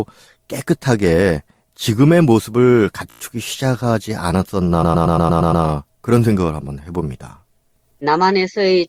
깨끗하게 지금의 모습을 갖추기 시작하지 않았었나 그런 생각을 한번 해봅니다. 남한에서의